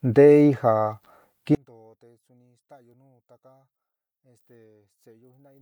nteɨ ja kinto te suni sta'ányo nu taka esté se'éyo jina'ai